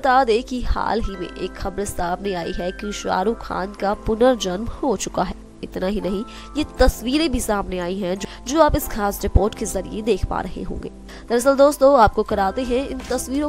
बता दें कि हाल ही में एक खबर सामने आई है कि शाहरुख खान का पुनर्जन्म हो चुका है इतना ही नहीं ये तस्वीरें भी सामने आई हैं जो, जो आप इस खास रिपोर्ट के जरिए देख पा रहे होंगे दरअसल दोस्तों आपको कराते हैं इन तस्वीरों